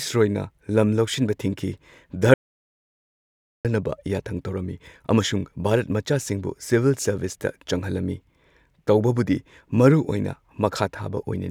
ꯚꯥꯏꯁꯔꯣꯏꯅ ꯂꯝ ꯂꯧꯁꯤꯟꯕ ꯊꯤꯡꯈꯤ, ꯙꯔꯃ ꯈꯨꯝꯅꯅꯕ ꯌꯥꯊꯪ ꯇꯧꯔꯝꯃꯤ꯫ ꯑꯃꯁꯨꯡ ꯚꯥꯔꯠ ꯃꯆꯥꯁꯤꯡꯕꯨ ꯁꯤꯚꯤꯜ ꯁꯔꯚꯤꯁꯇ ꯆꯪꯍꯜꯂꯝꯃꯤ꯫ ꯇꯧꯕꯕꯨꯗꯤ ꯃꯔꯨ ꯑꯣꯏꯅ ꯃꯈꯥꯊꯥꯕ ꯑꯣꯏꯅꯅꯤ꯫